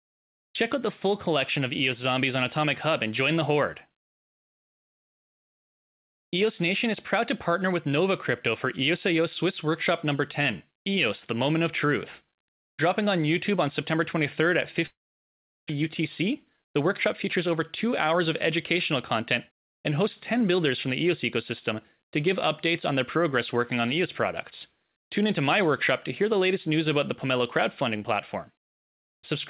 Check out the full collection of EOS zombies on Atomic Hub and join the horde. EOS Nation is proud to partner with Nova Crypto for EOSIO Swiss Workshop number 10, EOS, the moment of truth. Dropping on YouTube on September 23rd at UTC, the workshop features over 2 hours of educational content and hosts 10 builders from the EOS ecosystem to give updates on their progress working on EOS products. Tune into my workshop to hear the latest news about the Pomelo crowdfunding platform. Subscribe